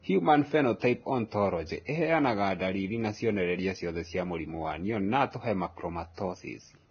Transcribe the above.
Human Phenotype Ontology ĩheanaga ndariri na cionereria ciothe cia mũrimũ wa Neonatal hemochromatosis.